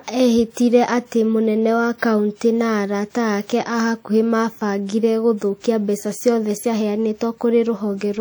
ĩhĩtire atĩ mũnene wa kauntĩ na arata aake a hakũhĩ mabangire gũthũkia mbeca ciothe ciaheanĩtwo kũrĩ rũhonge